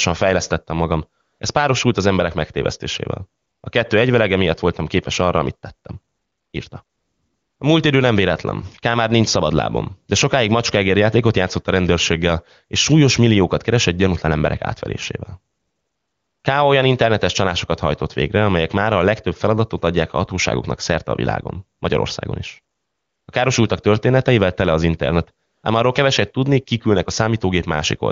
fejlesztettem magam. Ez párosult az emberek megtévesztésével. A kettő egyvelege miatt voltam képes arra, amit tettem. Írta. A múlt idő nem véletlen. Kámár nincs szabad lábom, de sokáig macskágér játékot játszott a rendőrséggel, és súlyos milliókat keresett gyanútlan emberek átverésével. K. olyan internetes csalásokat hajtott végre, amelyek már a legtöbb feladatot adják a hatóságoknak szerte a világon, Magyarországon is. A károsultak történeteivel tele az internet, ám arról keveset tudni, kik ülnek a számítógép másik